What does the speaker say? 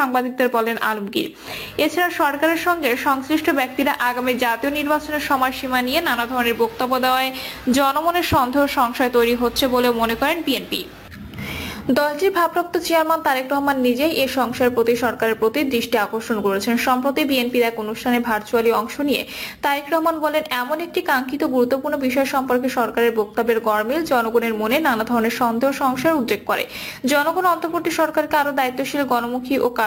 সাংবাদিকদের বলেন আলমগীর এছাড়া সরকারের সঙ্গে সংশ্লিষ্ট ব্যক্তিরা আগামী জাতীয় নির্বাচনের সময়সীমা নিয়ে নানা ধরনের বক্তব্য দেওয়ায় জনমনের সন্দেহ সংশয় তৈরি হচ্ছে বলে মনে করেন বিএনপি দলটির ভাবপ্রাপ্ত চেয়ারম্যান তারেক রহমান নিজেই এ সংশয়ের প্রতি সরকারের প্রতি দৃষ্টি আকর্ষণ করেছেন সম্প্রতি বিএনপির এক অনুষ্ঠানে ভার্চুয়ালি অংশ নিয়ে তারেক রহমান বলেন এমন একটি কাঙ্ক্ষিত গুরুত্বপূর্ণ বিষয় সম্পর্কে সরকারের বক্তব্যের গরমিল জনগণের মনে নানা ধরনের সন্দেহ সংশয়ের উদ্রেক করে জনগণ অন্তর্বর্তী সরকারকে আরও দায়িত্বশীল গণমুখী ও